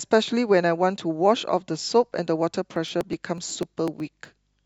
especially when I want to wash off the soap and the water pressure becomes super weak